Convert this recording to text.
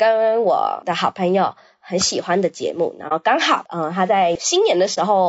跟我的好朋友很喜欢的节目。然后刚好，嗯，他在新年的时候